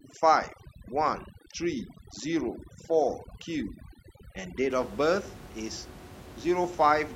five one three zero four Q and date of birth is zero five